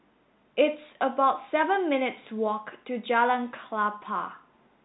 it's about seven minutes' walk to Jalan Klapa